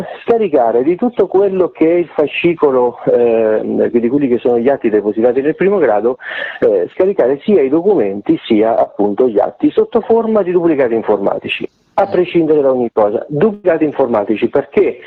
scaricare di tutto quello che è il fascicolo, eh, di quelli che sono gli atti depositati nel primo grado, eh, scaricare sia i documenti sia appunto gli atti sotto forma di duplicati informatici a prescindere da ogni cosa. Duplicati informatici perché